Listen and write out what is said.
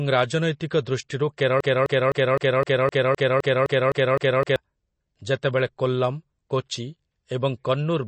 ରାଜନୈତିକ ଦୃଷ୍ଟିରୁ କେରଳରେ ଯେତେବେଳେ କୋଲ୍ଲମ୍, କୋଚି ଏବଂ କନ୍ନୁର୍